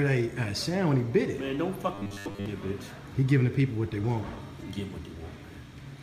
a uh, sound when he bit it. Man, don't fucking choke in here, bitch. He giving the people what they want. Get what they want.